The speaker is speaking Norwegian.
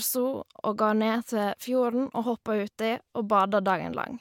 så å gå ned til fjorden og hoppe uti og bade dagen lang.